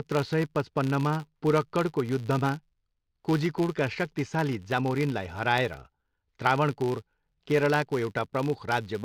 सत्र सय पचपन्नमा पुरक्कडको युद्धमा कोझिकोडका शक्तिशाली जामोरिनलाई हराएर त्रावनकोर केरलाको एउटा प्रमुख राज्य